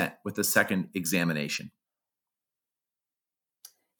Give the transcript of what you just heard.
with the second examination.